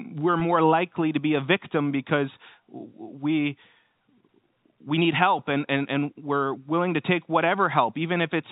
we're more likely to be a victim because we we need help and, and, and we're willing to take whatever help, even if it's